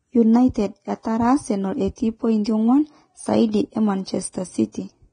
United, etara Asenal etii mpointi onguan siadi e Manchester City.